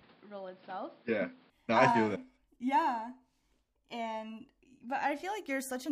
roll itself. Yeah, no, I feel um, that. Yeah. And, but I feel like you're such a